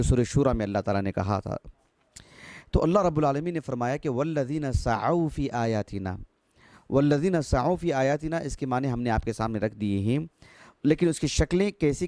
سر شورہ میں اللہ تعالیٰ نے کہا تھا تو اللہ رب العالمین نے فرمایا کہ فی آیاتنا والذین ولزین فی آیاتنا اس کے معنی ہم نے آپ کے سامنے رکھ دیے ہیں لیکن اس کی شکلیں کیسی